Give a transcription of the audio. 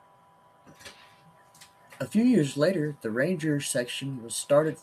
A few years later the Ranger section was started